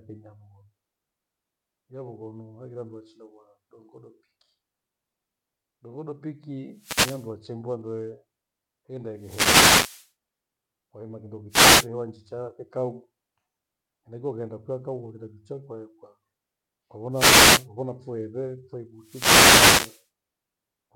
vinyamuhu, viha vughonu vughonu hangire handu hachiia Dongodo piki. Dongondo piki ni handu hachimbwambie henda inihema. Kwahema kindo kicha, highire hewa njicha hekaghu. Henaicho ukaghenda kukaa kauko kindokichaa kwarekwa kuvonaaa, uvona mpho eve, ipho ibutu pho mkisha, kwa